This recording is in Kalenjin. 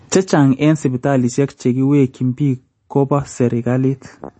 Chechang eng� sipitalisiek chekiwekyin biik ko ba serikaliit